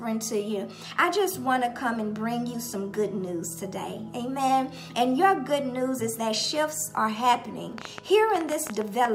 to you, I just want to come and bring you some good news today. Amen. And your good news is that shifts are happening here in this development